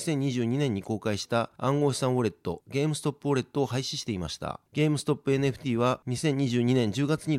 2022年に公開した暗号資産ウォレット、ゲームストップウォレットを廃止していました。ゲームストップ NFT は、2022年10月に